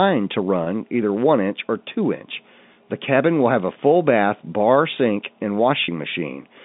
line to run, either 1 inch or 2 inch. The cabin will have a full bath, bar, sink, and washing machine.